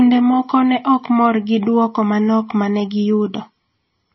moko to ne ok mor gi duoko manok ma ne giyudo.